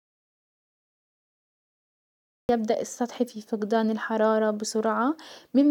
يبدأ السطح في فقدان الحرارة مما